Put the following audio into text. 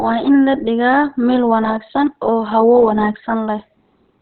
waa in la dhigaa meel wanaagsan oo hawo wanaagsan leh.